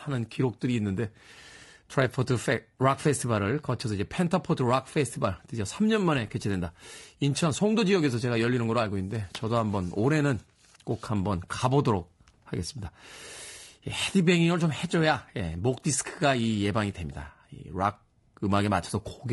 하는 기록들이 있는데 트라이포트락 페스티벌을 거쳐서 이제 펜타포트락 페스티벌 드디어 3년 만에 개최된다. 인천 송도 지역에서 제가 열리는 걸로 알고 있는데 저도 한번 올해는 꼭 한번 가보도록 하겠습니다. 예, 헤드뱅잉을 좀 해줘야 예, 목 디스크가 이 예방이 됩니다. 이락 음악에 맞춰서 고개를